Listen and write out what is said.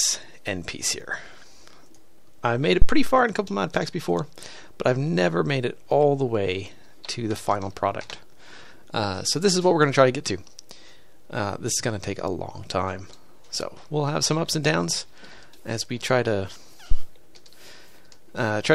end piece here. I made it pretty far in a couple mod packs before, but I've never made it all the way to the final product. Uh, so this is what we're going to try to get to. Uh, this is going to take a long time. So we'll have some ups and downs as we try to uh, try